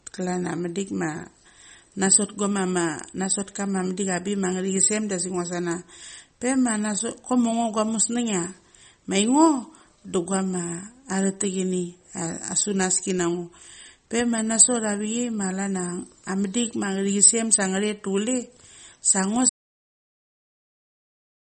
klan chia mandik ma nosat gua ma nosat kama mandik ava bik ama ngethisem da sik nosana, pe ma nosat koma ngo gua musneng chia ingo, da guama thetechni ma sunaski nango, pe ma nasot tha vichai ma klan chia a mendik ma ngethisem sa ngethet da kule sa ngo